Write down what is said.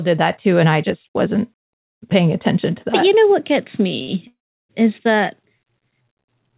did that too and I just wasn't paying attention to that. But you know what gets me is that